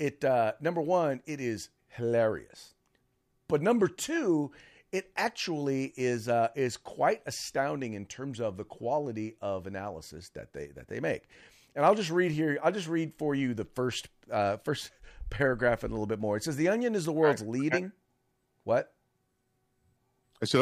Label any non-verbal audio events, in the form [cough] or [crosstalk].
it uh, number one it is hilarious, but number two, it actually is uh, is quite astounding in terms of the quality of analysis that they that they make. And I'll just read here. I'll just read for you the first uh, first [laughs] paragraph and a little bit more. It says the Onion is the world's leading. What? I said